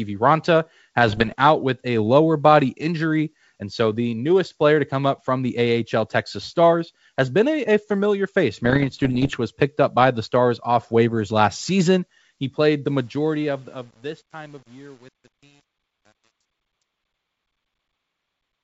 Kiviranta has been out with a lower body injury. And so the newest player to come up from the AHL Texas Stars has been a, a familiar face. Marian Studenic was picked up by the Stars off waivers last season. He played the majority of, of this time of year with the team uh, and, and, was a pretty nice addition. Not a, a